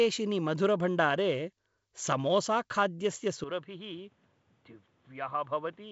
मधुरभण्डारे समोसाखाद्यस्य सुरभिः दिव्यः भवति।